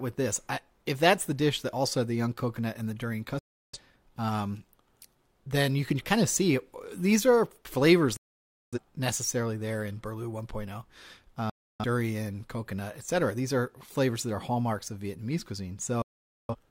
with this I, if that's the dish that also had the young coconut and the durian custard um, then you can kind of see these are flavors necessarily there in Berlou 1.0, durian, coconut, etc. These are flavors that are hallmarks of Vietnamese cuisine. So,